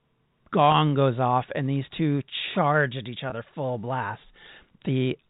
gong goes off, and these two charge at each other full blast. The